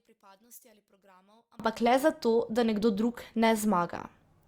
pripadnosti ali programov, ampak le zato, da nekdo drug ne zmaga.